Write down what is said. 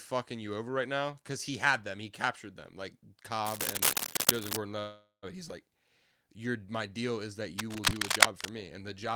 fucking you over right now because he had them he captured them like cobb and joseph gordon-levitt he's like your my deal is that you will do a job for me and the job